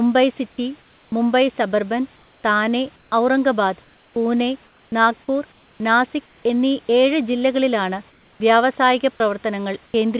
Mumbai city, Mumbai suburban, Thane, Aurangabad, Pune, Nagpur, Nashik എന്നീ ഏഴ് ജില്ലകളിലാണ് വ്യാവസായിക പ്രവർത്തനങ്ങൾ